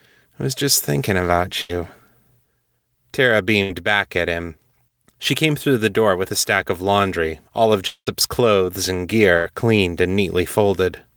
I was just thinking about you. Tara beamed back at him. She came through the door with a stack of laundry, all of Jessup's clothes and gear cleaned and neatly folded.